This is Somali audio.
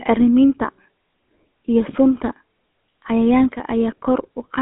Bacriminta iyo sunta cayayaanka ayaa kor u